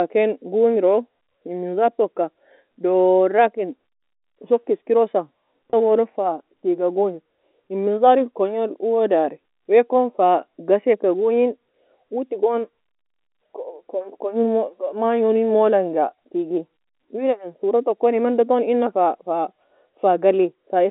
ken gongei in منظار touka dourakin soke eskirosa tawoe log fa teaga gonge or. En منظار konge nal owoe dari wekon fa ghasie ka gongi outi goon kongeown, mange ownel molea anga teagi wida in صورة toe koni mando elton ena fa gali fa